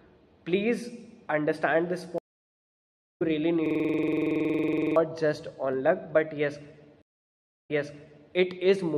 please understand this point really need not just on luck but yes it is